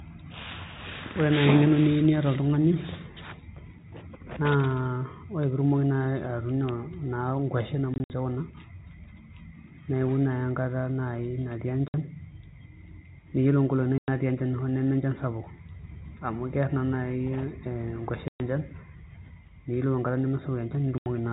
Ore naai eng'eno niyieu niata oltung'ani naa ore pee itumoki naai atuuno nkuashen amu ninche kuna naa iun ake naai enkata natii enchan niyiolou nkolong'i naatii enchan hoo nemenchan sapuk amu kerr naa naai nkuashen enchan niyiolou enkata nemesapuk enchan pee itumoki naa